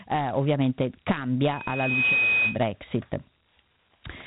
eh, ovviamente cambia alla luce della Brexit.